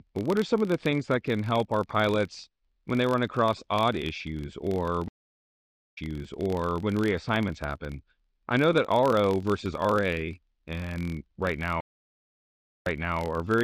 But what are some of the things that can help our pilots when they run across odd issues or when reassignments happen? I know that RO versus RA and right now are very